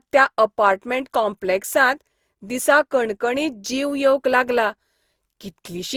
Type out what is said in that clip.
त्या अपार्टमेंट कॉम्प्लेक्साक दिसाकणकणी जीव येवंक लागला, कितलिशींच